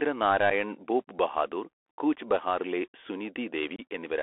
നാരായൺ ഭൂപ് ബഹാദൂർ, കൂച്ച് ബെഹാറിലെ സുനിതി ദേവി